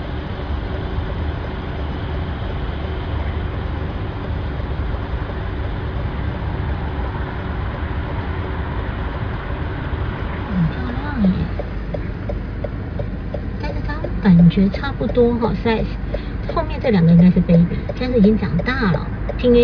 很漂亮耶。但是它感觉差不多哈，size。后面这两个应该是 baby，但是已经长大了，teenager